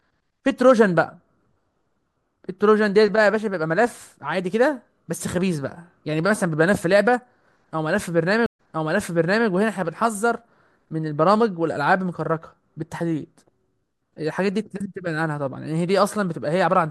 في تروجان بقى التروجان ديت بقى يا باشا بيبقى ملف عادي كده بس خبيث بقى يعني بقى مثلا بيبقى ملف لعبه او ملف برنامج وهنا احنا بنحذر من البرامج والالعاب المكركه بالتحديد الحاجات دي لازم تبعد عنها طبعا لان يعني هي دي اصلا بتبقى هي عباره عن